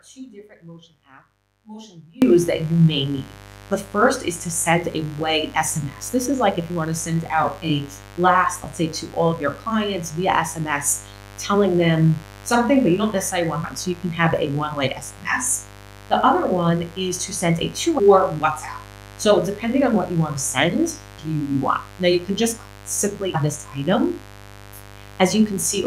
views that you may need. The first is to send a one way SMS. This is like if you want to send out a blast, let's say to all of your clients via SMS, telling them something, but you don't necessarily want respond. So you can have a one way SMS. The other one is to send a two or WhatsApp. So depending on what you want to send, view you want. Now you can just simply add this item. As you can see